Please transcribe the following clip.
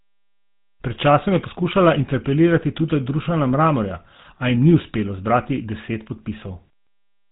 Pred časom je poskušala interpelirati tudi Dušana Mramorja, a jim ni uspelo zbrati deset podpisov.